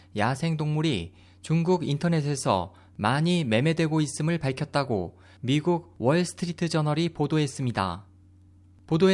야생 동물이 중국 인터넷에서 많이 매매되고 있음을 밝혔다고 미국 월스트리트 저널이 보도했습니다. 보도에